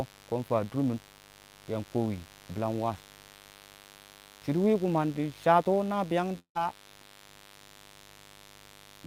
kʊn yanta durmin yan kɔwi shɪdo wɪɪn shats nabiyam